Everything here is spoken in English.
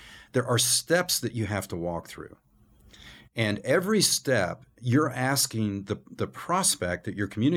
there are steps that you have to walk through and every step, you're asking the, the prospect that you're